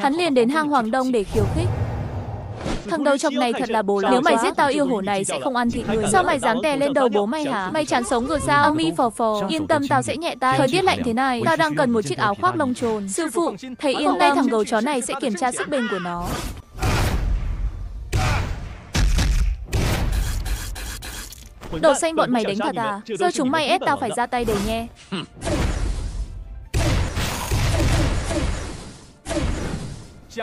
Hắn liền đến hang Hoàng Đông để khiêu khích. Thằng đầu chọc này thật là bố Nếu mày giết tao yêu hổ này sẽ không ăn thịt người Sao mày dám đè lên đầu bố mày hả Mày chán sống rồi sao Ông mi phò phò Yên tâm tao sẽ nhẹ tay Thời tiết lạnh thế này à? Tao đang cần một chiếc áo khoác lông trồn Sư phụ Thầy yên tay thằng gấu chó này sẽ kiểm tra sức bền của nó Đồ xanh bọn mày đánh thật à Giờ chúng mày ép tao phải ra tay để nhé